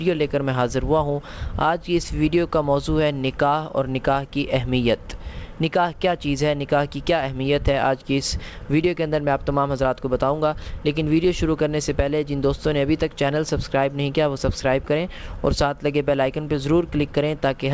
video لے کر میں حاضر ہوا ہوں آج کی اس ویڈیو کا موضوع ہے نکاح اور نکاح کی اہمیت نکاح کیا چیز ہے نکاح کی کیا اہمیت ہے آج کی اس ویڈیو کے اندر میں آپ تمام حضرات کو بتاؤں گا لیکن ویڈیو شروع کرنے سے پہلے جن دوستوں نے ابھی تک چینل سبسکرائب نہیں کیا وہ سبسکرائب کریں اور ساتھ لگے بیل آئیکن پہ ضرور کلک کریں تاکہ